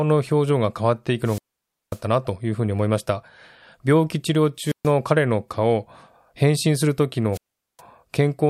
の表情が変わっていくたなというふうに思いました。病気治療中の彼の顔、変身する時の健康